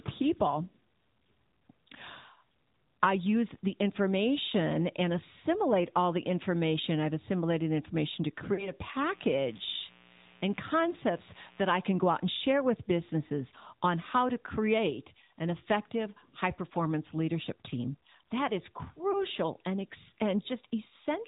people, I use the information and assimilate all the information. I've assimilated the information to create package and concepts that I can go out and share with businesses on how to create an effective high performance leadership team. That is crucial and, ex- and just essential